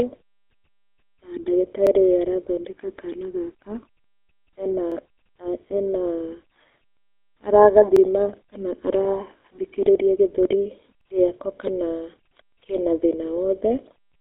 Na ndagĩtarĩ ũyũ arathondeka kana gaka, ena ena aragathima kana arathikĩrĩria gĩthũri gĩako, kana kena thĩna o wothe.